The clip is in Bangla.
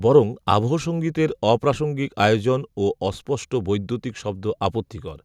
বরংআবহসংগীতের অপ্রাসঙ্গিক আয়োজন ও অস্পষ্ট বৈদ্যুতিক শব্দ আপত্তিকর